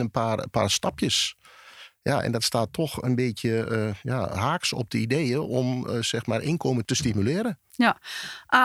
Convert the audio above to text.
een paar, een paar stapjes. Ja, en dat staat toch een beetje eh, ja, haaks op de ideeën om eh, zeg maar inkomen te stimuleren. Ja, Alex,